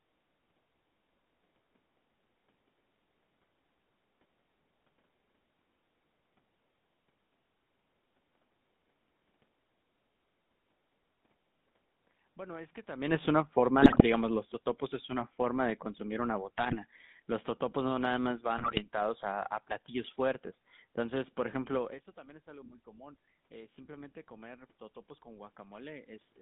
Bueno, es que también es una forma, digamos, los totopos es una forma de consumir una botana. Los totopos no nada más van orientados a, a platillos fuertes. Entonces, por ejemplo, eso también es algo muy común. Eh, simplemente comer totopos con guacamole es,